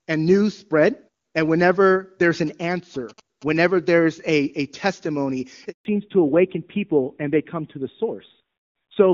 And news spread, and whenever there's an answer, whenever there's a, a testimony, seems to awaken people and they come to the source. So